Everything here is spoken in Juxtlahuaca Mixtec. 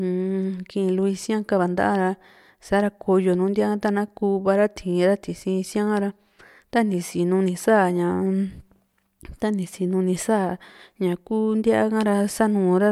uum kii lu sia kava nta´a ra sa´ra koyo nùù ntíaa taa´na ku u´va ra tiin ra tisi isia´n ra tani sinu ni saa ñaa-m tani sinu ni saa ña ku ntíaa ka´ra sanuu ra